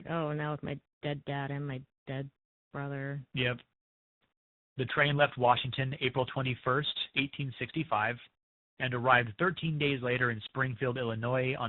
oh, now with my dead dad and my dead brother. Yep. The train left Washington April 21st, 1865, and arrived 13 days later in Springfield, Illinois on